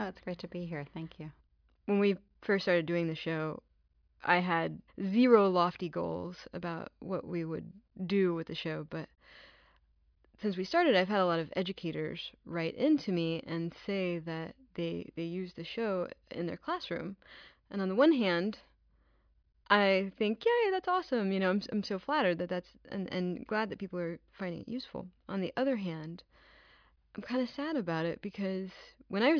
it's great to be here. Thank you. When we first started doing the show, I had zero lofty goals about what we would do with the show, but since we started, I've had a lot of educators write into me and say that they they use the show in their classroom. And on the one hand, I think, yay, that's awesome. You know, I'm I'm so flattered that that's and and glad that people are finding it useful. On the other hand, I'm kind of sad about it because when I was